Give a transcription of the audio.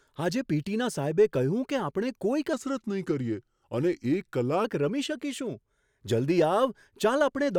આજે પી.ટી.ના સાહેબે કહ્યું કે આપણે કોઈ કસરત નહીં કરીએ અને એક કલાક રમી શકીશું! જલ્દી આવ, ચાલ આપણે